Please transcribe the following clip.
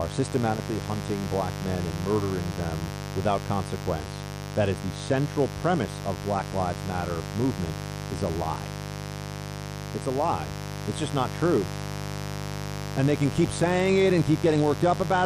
are systematically hunting black men and murdering them without consequence, that is the central premise of Black Lives Matter movement, is a lie. It's a lie. It's just not true. And they can keep saying it and keep getting worked up about